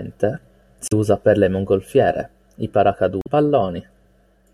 si usa per le mongolfiere, i paracadute, palloni.